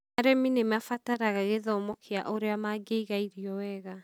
Arĩmi nĩ mabataraga gĩthomo kia ũrĩa mangĩiga irio wega.